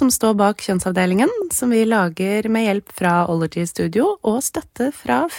som står bak Kjønnsavdelingen, som vi lager med hjelp fra Ology Studio og støtte fra